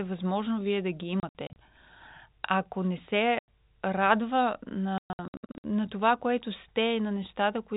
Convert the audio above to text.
е възможно вие да ги имате, ако не се радва на, на това, което сте и на нещата,